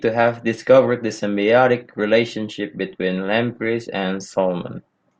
to have discovered the symbiotic relationship between lampreys and salmon.